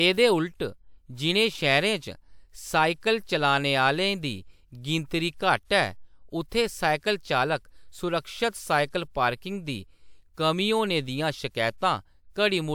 एह्‌‌‌दे उलट, जि'नें शैह्‌‌‌रें च साइकल चलाने आह्‌‌‌लें दी गिनतरी घट्ट ऐ, उत्थें साइकल चालक सुरक्खत साइकल पार्किंग दी कमी होने दियां शकैतां घड़ी-मुड़ी